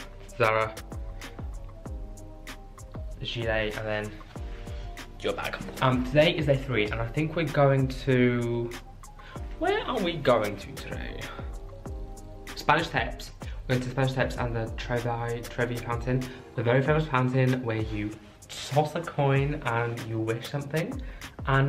Zara, gilet, and then your bag. Um, today is day three, and I think we're going to, where are we going to today? Spanish Steps. We're going to Spanish Steps and the Trevi, Trevi Fountain, the very famous fountain where you toss a coin and you wish something and